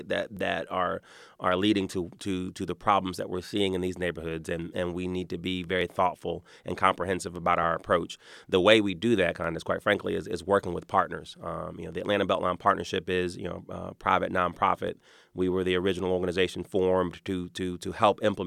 That that are are leading to to to the problems that we're seeing in these neighborhoods, and and we need to be very thoughtful and comprehensive about our approach. The way we do that, kind is quite frankly, is is working with partners. Um, you know, the Atlanta Beltline Partnership is you know a uh, private nonprofit. We were the original organization formed to to to help implement